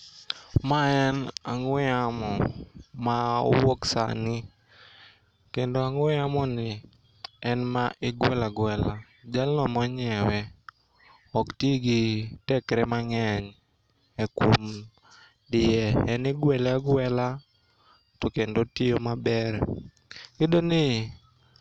Ma en ang'ue yamo ma owuok sani kendo ang'ue yamoni en ma igwelagwela. Jalno monyiewe oktii gi tekre mang'eny e kuom die. En igwele agwela tokendo otiyo maber. Iyudoni